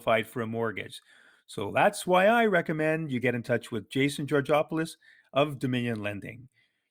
for a mortgage. So that's why I recommend you get in touch with Jason Georgopoulos of Dominion Lending.